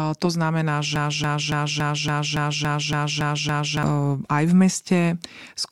to znamená, že aj v meste. Skôr